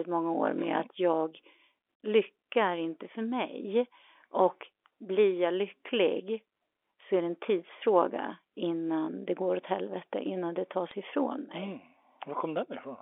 många år med mm. att jag lyckar inte för mig. Och blir jag lycklig så är det en tidsfråga innan det går åt helvete, innan det tas ifrån mig. Mm. Var kom den ifrån?